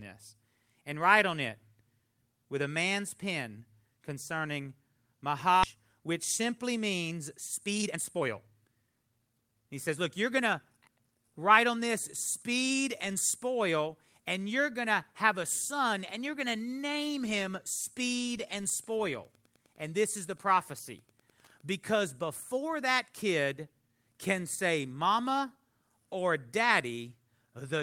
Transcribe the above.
this. And write on it with a man's pen concerning which simply means speed and spoil. He says, Look, you're going to write on this speed and spoil, and you're going to have a son, and you're going to name him Speed and Spoil. And this is the prophecy. Because before that kid can say mama or daddy, the